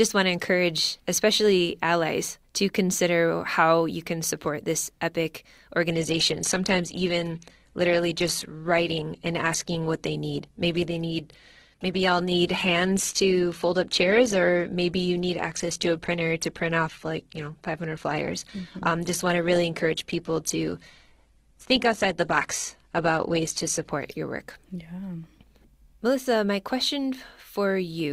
just want to encourage, especially allies, to consider how you can support this epic organization. Sometimes even literally just writing and asking what they need. Maybe they need maybe I'll need hands to fold up chairs, or maybe you need access to a printer to print off like you know 500 flyers. Mm-hmm. Um, just want to really encourage people to think outside the box about ways to support your work. Yeah, Melissa, my question for you